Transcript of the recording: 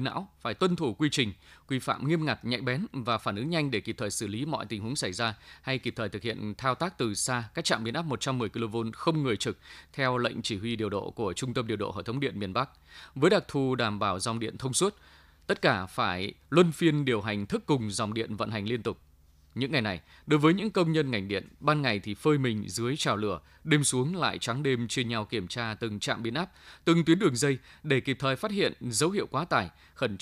não, phải tuân thủ quy trình, quy phạm nghiêm ngặt, nhạy bén và phản ứng nhanh để kịp thời xử lý mọi tình huống xảy ra hay kịp thời thực hiện thao tác từ xa các trạm biến áp 110 kV không người trực theo lệnh chỉ huy điều độ của trung tâm điều độ hệ thống điện miền Bắc. Với đặc thù đảm bảo dòng điện thông suốt, tất cả phải luân phiên điều hành thức cùng dòng điện vận hành liên tục. Những ngày này, đối với những công nhân ngành điện, ban ngày thì phơi mình dưới trào lửa, đêm xuống lại trắng đêm chia nhau kiểm tra từng trạm biến áp, từng tuyến đường dây để kịp thời phát hiện dấu hiệu quá tải, khẩn